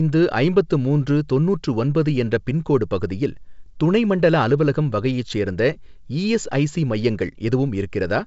ஐந்து ஐம்பத்து மூன்று தொண்ணுாற்று ஒன்பது என்ற பின்கோடு பகுதியில் துணை மண்டல அலுவலகம் வகையைச் சேர்ந்த இஎஸ்ஐசி மையங்கள் எதுவும் இருக்கிறதா